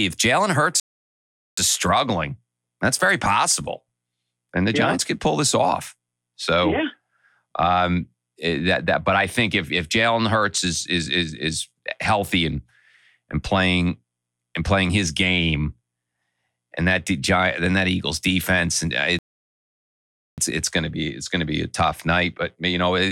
if Jalen Hurts is struggling. That's very possible. And the yeah. Giants could pull this off. So, yeah. um, eh, that, that, but I think if, if Jalen Hurts is, is, is, is healthy and, and playing, and playing his game, and that de- giant and that Eagles defense, and uh, it's it's going to be it's going to be a tough night. But you know it,